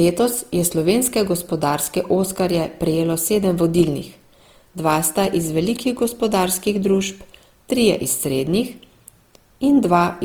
Letos je slovenske gospodarske oskarje prejelo sedem vodilnih, dva sta iz velikih gospodarskih družb, trije iz srednjih in dva